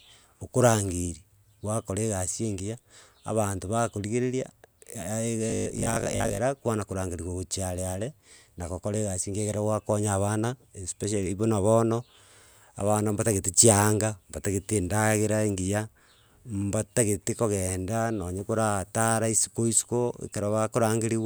okorangeirie. Gwakora egasi engiya, abanto bakorigereria yaega yaaaga yagera kwana korangeriwa gochia are are nagokora egasi engiya ekerowa gwakonya abana, especially buna bono, abana mbatagete chianga, mbatagete endagera engiya mbatagete kogenda nonye koraaatara isiko isiko, ekero bakorangeriwa,